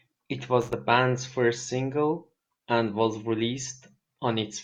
It was the band's first single and was released on its